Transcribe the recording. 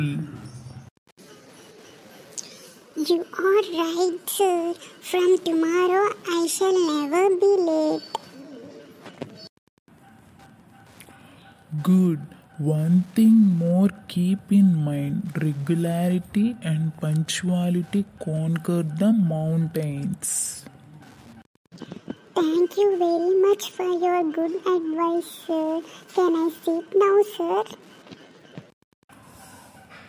You are right, sir. From tomorrow, I shall never be late. Good. One thing more keep in mind regularity and punctuality conquer the mountains. Thank you very much for your good advice, sir. Can I sit now, sir?